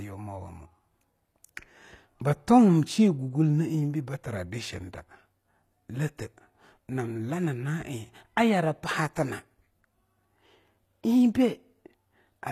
mfnayowamo btuwum shigugul na'eingbei traditiona la the! nam la na na'a eign ayara pahat na eingbei